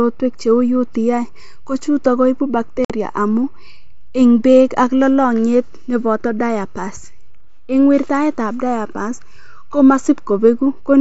korotwek cheu UTI ko chuto koibu bacteria amu eng' beek ak lolong'yet nepoto diapers eng' wirtaetab diapers komasipkobeku